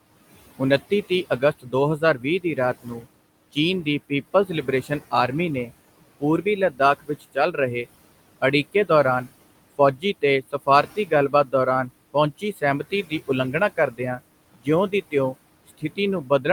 ਉਨੱਤੀ ਤੀਹ ਅਗਸਤ ਦੋ ਹਜ਼ਾਰ ਵੀਹ ਦੀ ਰਾਤ ਨੂੰ ਚੀਨ ਦੀ ਪੀਪਲਜ਼ ਲਿਬਰੇਸ਼ਨ ਆਰਮੀ ਨੇ ਪੂਰਬੀ ਲੱਦਾਖ਼ ਵਿੱਚ ਚੱਲ ਰਹੇ ਅੜਿੱਕੇ ਦੌਰਾਨ ਫੌਜੀ ਤੇ ਸਫ਼ਾਰਤੀ ਗੱਲਬਾਤ ਦੌਰਾਨ ਪਹੁੰਚੀ ਸਹਿਮਤੀ ਦੀ ਉਲੰਘਣਾ ਕਰਦਿਆਂ ਜਿਉਂ ਦੀ ਤਿਉਂ ਸਥਿਤੀ ਨੂੰ ਬਦਲਣ